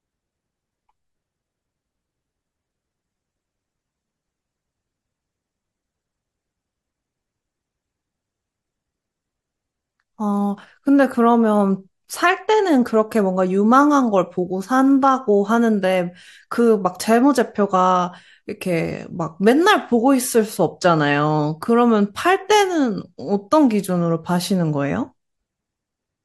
어, 근데 그러면 살 때는 그렇게 뭔가 유망한 걸 보고 산다고 하는데 그 막 재무제표가 이렇게 막 맨날 보고 있을 수 없잖아요. 그러면 팔 때는 어떤 기준으로 파시는 거예요?